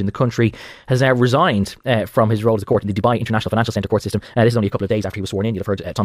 in the country, has now resigned uh, from his role as a court in the Dubai International Financial Centre court system. Uh, this is only a couple of days after he was sworn in. You'll have heard uh, Tom